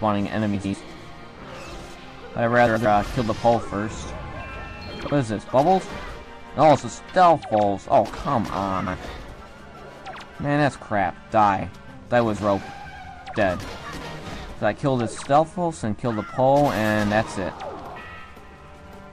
spawning enemies. But I'd rather uh, kill the Poe first. What is this, bubbles? No, oh, it's a Stalfos. Oh, come on. Man, that's crap. Die. That was rope dead. So I kill the Stalfos and kill the Poe, and that's it.